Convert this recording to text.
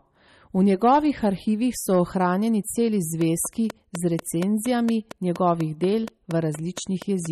v njegovih arhivih so ohranjeni celi zvezki z recenzijami njegovih del v različnih